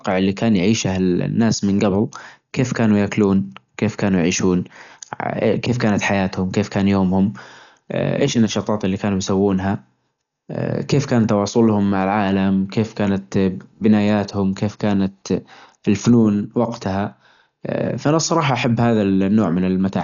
تعرف على ناس جديدة وكذا تتحداهم يتحدونك مرة تنهزم مرة تربح تحط خطط تحط استراتيجية تشتري لاعب تبيع لاعب يعيشك جوة الصراحة تحس انك يعني انت المتحكم في الموظوع بس لهذا السبب أحب الفيفا وما أحب البيس الصراحة أحسها سمبل كذا ما فيها اي